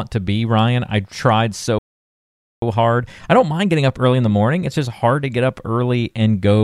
to be, Ryan, I tried so hard. I don't mind getting up early in the morning, it's just hard to get up early and go